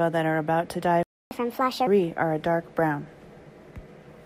that are about to die from Flacherie are a dark brown.